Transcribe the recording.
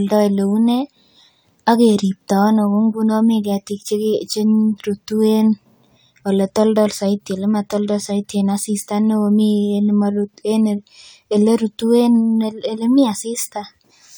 oldo eleuu nee ak keripto ano kou ngunon mii ketik cheke cherutu en oletoltol soiti olematoltol soiti en asista neoo mii en nemorutu en elerutu elemii asista